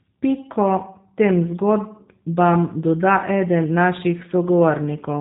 Piko tem zgodbam doda eden naših sogovornikov.